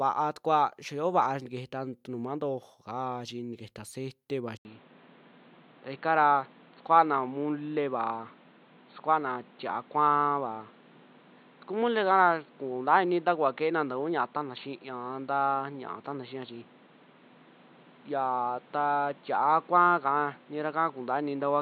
vaatukua xaa xio vaa nikeje nta tunumantojo ka chi niketa ceteva chi, ra ikara sukuaana moleva, sukuaana tia'a kuaava, ta ku molekara ko kuntaa inii ntakuva keena taa kuu ñaa tajana xiaa a ntaa ña'a tajana xia chi, ya ta tia'a kuaa ika niraka koo kuntaini ntaa kua